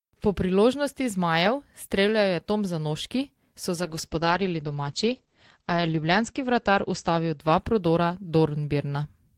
Po priložnosti zmajev, streljal je Tom Zanoški, so zagospodarili domači, a je ljubljanski vratar ustavil dva prodora Dornbirna.